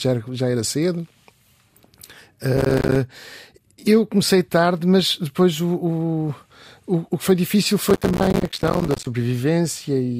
já era, já era cedo. Uh, eu comecei tarde, mas depois o, o o, que foi difícil foi também a questão da sobrevivência e,